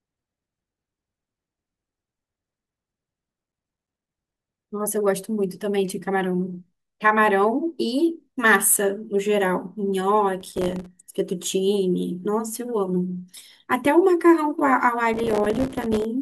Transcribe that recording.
Nossa, eu gosto muito também de camarão. Camarão e massa, no geral. Nhoque, fettuccine. Nossa, eu amo. Até o macarrão com a- ao alho e óleo, pra mim,